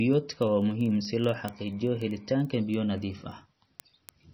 biyoodka waa muhiim si loo xaqiijiyo helitaanka biyo nadiif ah.